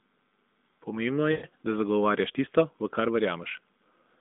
Pomembno da zagovarjaš tisto, v kar verjameš!